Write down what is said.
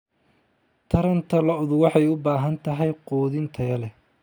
Taranta lo'du waxay u baahan tahay quudin tayo leh.